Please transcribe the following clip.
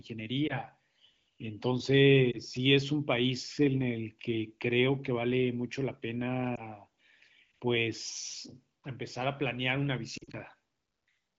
ingeniería. Entonces, sí es un país en el que creo que vale mucho la pena, pues, empezar a planear una visita.